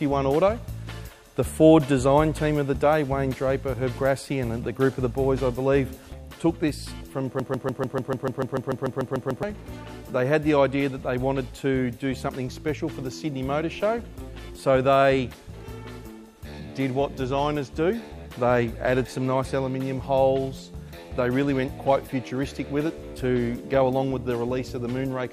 auto. The Ford design team of the day, Wayne Draper, Herb Grasse, and the group of the boys, I believe, took this from They had the idea that they wanted to do something special for the Sydney Motor Show, so they did what designers do. They added some nice aluminium holes. They really went quite futuristic with it to go along with the release of the Moonraker